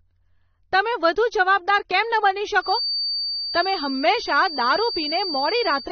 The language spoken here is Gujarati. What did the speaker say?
તમે વધુ જવાબદાર કેમ ન બની શકો? તમે હંમેશાં દારૂ પીને મોડી રાત્રે